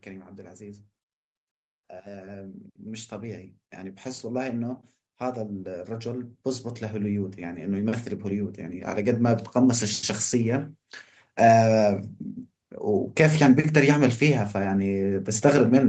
كريم عبد العزيز آه، مش طبيعي يعني بحس والله انه هذا الرجل بزبط لهوليود يعني انه يمثل بهوليود يعني على قد ما بتقمص الشخصية آه وكيف يعني بيقدر يعمل فيها فيعني بستغرب منه